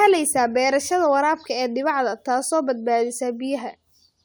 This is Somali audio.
sahlaysa beerashada waraabka ee dhibicda, taasoo badbaadisa biyaha.